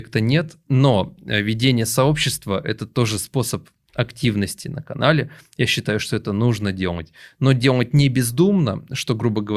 нет, но э, ведение сообщества – это тоже способ активности на канале. Я считаю, что это нужно делать. Но делать не бездумно, что, грубо